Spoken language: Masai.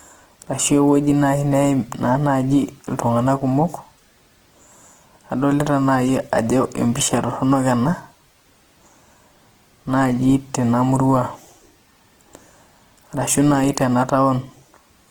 ,ashu eweji naaji neim iltungank kumok .Adolita naaji ajo empisha toronok ena naaji tenamurua ashu naaji tenataon.